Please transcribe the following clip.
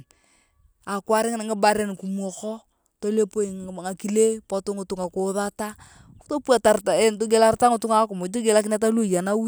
akwaar ngina ngibaren kimoko tolepoi ngukile potu ngitunga kiuthata topuatar ngitunga togiuelakineta akimuj lu eya nawi